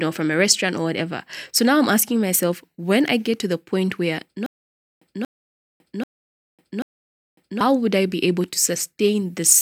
know, from a restaurant or whatever. So now I'm asking myself, when I get to the point where not How would I be able to sustain the